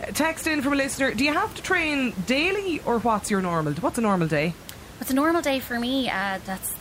Uh, text in from a listener: Do you have to train daily, or what's your normal? What's a normal day? It's a normal day for me. Uh, that's